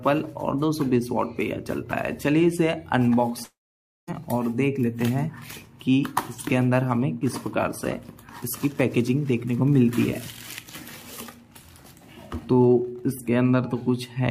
purple और 220 what पर यह चलता है चलिए इसे अनबॉक्स हैं और देख लेते हैं कि इसके अंदर हमें किस प्रकार से इसकी पैकेजिंग देखने को मिलती है तो इसके अंदर तो कुछ है